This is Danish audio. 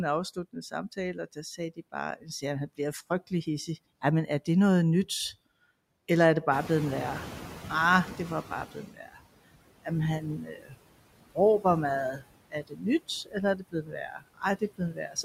afsluttende samtale, og der sagde de bare, at han bliver frygtelig hissig. men er det noget nyt? Eller er det bare blevet værre? Ah, det var bare blevet værre. Jamen, han øh, råber mad. Er det nyt, eller er det blevet værre? Ej, det er blevet værre. Så